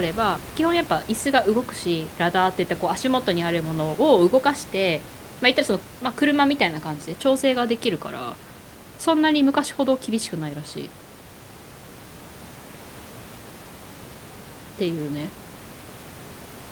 れば、基本やっぱ椅子が動くし、ラダーって言ってこう足元にあるものを動かして、まあ言ったらその、まあ車みたいな感じで調整ができるから、そんなに昔ほど厳しくないらしいっていうね。